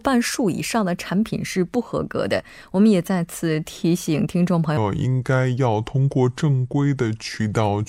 半数以上的产品是不合格的。我们也再次提醒听众朋友，应该要通过正规的渠道